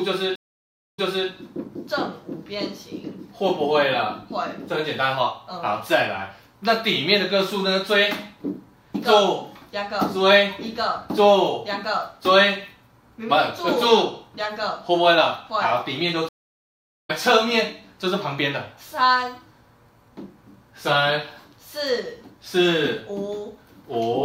就是正五边形，会不会了？会。这很简单哈，好再来，那底面的个数呢？追，柱，两个，追，一个，柱，两个，追，明白？柱，两个，会不会了？会。好，底面都侧面，这是旁边的。三，三，四。四五五